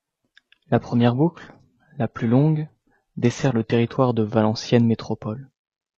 La première boucle, la plus longue, dessert le territoire de Valenciennes Métropole.